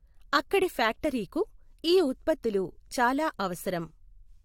అక్కడి ఫ్యాక్టరీకు ఈ ఉత్పత్తులు చాలా అవసరం.